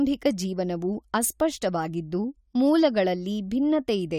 ಆರಂಭಿಕ ಜೀವನವು ಅಸ್ಪಷ್ಟವಾಗಿದ್ದು, ಮೂಲಗಳಲ್ಲಿ ಭಿನ್ನತೆಯಿದೆ.